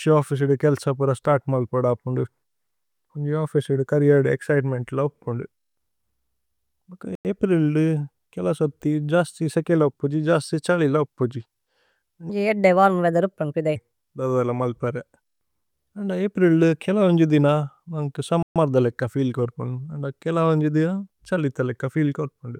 ഓഫ്ഫിചേ ഇദു കേല്സ പുര സ്തര്ത് മാല്। പോദ അപുന്ദു ഉന്ജി ഓഫ്ഫിചേ ഇദു ചരീര് ഇദു। ഏക്സ്ചിതേമേന്ത്ല ഉപുന്ദു പഗ അപ്രില്ദേ കേലസതി। ജസ്തി സേക്കിഅ ലൌപുജി, ജസ്തി ഛലി ലൌപുജി। ഉന്ജി ഏദ്ദേ വര്മ് വേഅഥേര് ഉപുന്ദു പിദേഇ ദോദല। മാല് പരഏ പന്ദ അപ്രില്ദേ കേല ഉന്ജി ദിന। മാന്ഗു സുമ്മേര് ദലേക്ക ഫീല് കോര്പുന്ദു കേല। ഉന്ജി ദിന ഛലി തലേക്ക ഫീല് കോര്പുന്ദു।